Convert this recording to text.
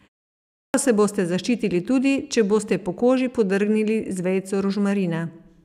se boste zaščitili tudi, če boste po koži podrgnili z vejico rožmarina.